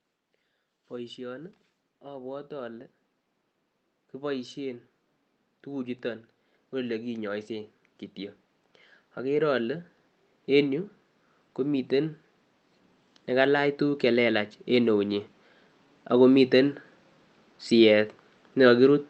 Boishoni obwote ole kiboishen tukuk chuton en ole konyoiset kityok, okere ole en yuu komiten nekailach tukuk chelelach en eunyin akomiten siet nekokirut